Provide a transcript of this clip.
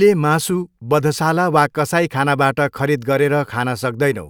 मासु बधशाला वा कसाईखानाबाट खरिद गरेर खाना सक्दैनौ।